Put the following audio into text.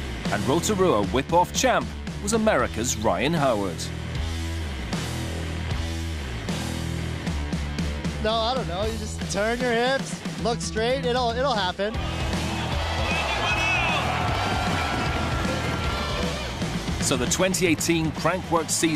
And Rotorua whip-off champ was America's Ryan Howard. no, I don't know. You just turn your hips, look straight. It'll it'll happen. So the 2018 Crankworx season